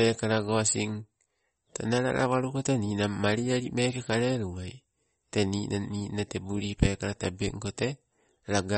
oekalago asin, tanalalawaluko te ninang mali alimeke kaleluwai, te ninang, ninna tebuli peekala tee laga